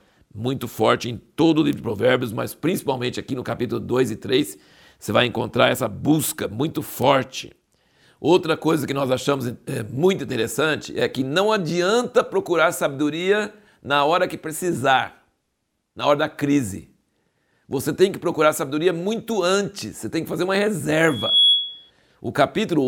muito forte em todo o livro de Provérbios, mas principalmente aqui no capítulo 2 e 3, você vai encontrar essa busca muito forte. Outra coisa que nós achamos é, muito interessante é que não adianta procurar sabedoria na hora que precisar, na hora da crise. Você tem que procurar sabedoria muito antes, você tem que fazer uma reserva. O capítulo